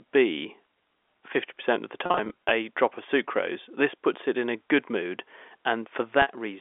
bee 50% of the time a drop of sucrose. This puts it in a good mood and for that reason,